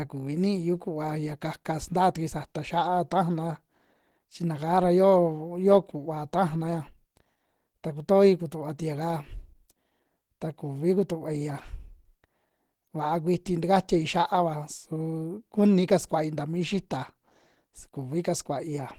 kuvi niiyu kuva ya ka'ka sunta tukui sataa xia'á taana, chi naka ra yio, yoo kuva tajana, ta kuti kutuva tui yaka ta kuvi kutuvaia vaa kuiti takatia xia'áva suu kuni kasuai taa mi xita, su kuvi kasukuaiya